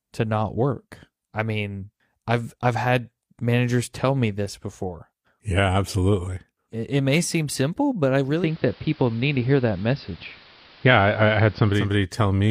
to not work. I mean, I've I've had managers tell me this before. Yeah, absolutely. It, it may seem simple, but I really think that people need to hear that message. Yeah, I, I, had somebody tell me